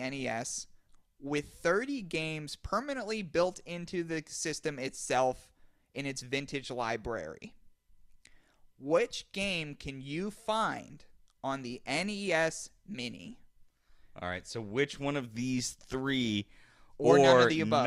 NES with 30 games permanently built into the system itself in its vintage library. Which game can you find on the NES Mini? All right, so which one of these three or, or none of the above.